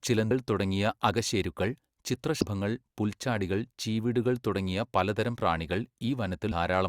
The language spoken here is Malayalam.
ചിലന്തികൾ തുടങ്ങിയ അകശേരുക്കൾ, ചിത്രശലഭങ്ങൾ, പുൽച്ചാടികൾ, ചീവീടുകൾ തുടങ്ങിയ പലതരം പ്രാണികൾ ഈ വനത്തിൽ ധാരാളമുണ്ട്.